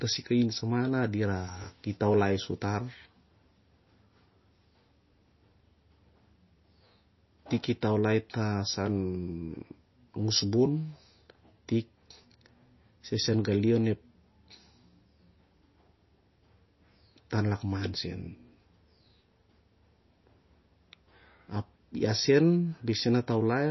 tasik hain sa mah na dirau ki taulai sou tar. Itik i taulai sa tah han ngusbon api tik i toulai sai sen gtali onep tan lakman sen. Ap ia sen bisen a taulai